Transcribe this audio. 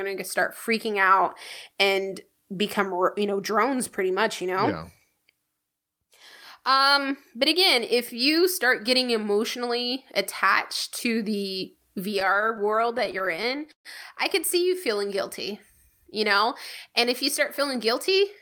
going to start freaking out and become you know drones pretty much you know yeah. um but again if you start getting emotionally attached to the vr world that you're in i could see you feeling guilty you know and if you start feeling guilty